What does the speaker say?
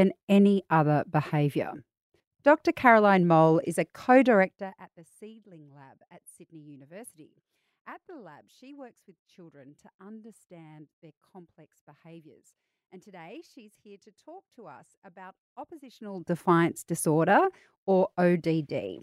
than any other behaviour? Dr. Caroline Moul is a co director at the Seedling Lab at Sydney University. At the lab, she works with children to understand their complex behaviours. And today she's here to talk to us about oppositional defiance disorder or ODD.